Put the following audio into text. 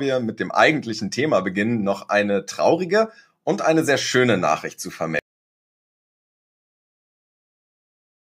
wir mit dem eigentlichen Thema beginnen, noch eine traurige und eine sehr schöne Nachricht zu vermelden. nicht